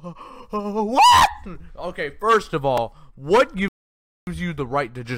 what? Okay, first of all, what gives you the right to just